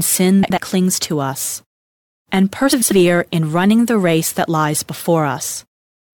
sin that clings to us, and persevere in running the race that lies before us,